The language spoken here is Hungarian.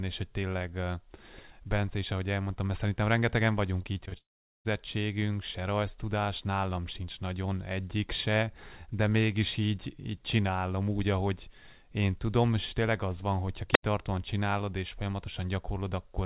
és hogy tényleg Bence is, ahogy elmondtam, mert szerintem rengetegen vagyunk így, hogy végzettségünk, se rajztudás, nálam sincs nagyon egyik se, de mégis így, így csinálom úgy, ahogy én tudom, és tényleg az van, hogyha kitartóan csinálod és folyamatosan gyakorlod, akkor